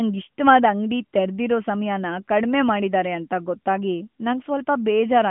ನಂಗಿಷ್ಟವಾದ್ ಅಂಗ್ಡಿ ತೆರ್ದಿರೋ ಸಮಯನ ಕಡ್ಮೆ ಮಾಡಿದಾರೆ ಅಂತ ಗೊತ್ತಾಗಿ ನಂಗ್ ಸ್ವಲ್ಪ ಬೇಜಾರಾಯ್ತು.